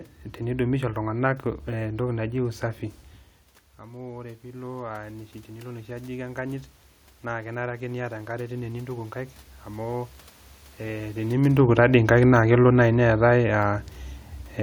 tenidumisha iltungana etoki naji usafi amu ore pee ilo noshi ajijik enkanyit naa kenare ake niata enkare teine nituku kaik, amu ee tenimituku doi nkaik naa kelo naaji neetae,